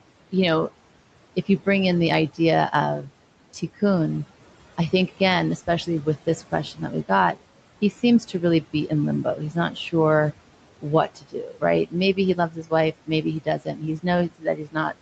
you know, if you bring in the idea of tikkun, I think again, especially with this question that we got, he seems to really be in limbo. He's not sure what to do, right? Maybe he loves his wife, maybe he doesn't. He knows that he's not